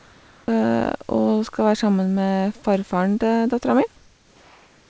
Og skal være sammen med farfaren til dattera mi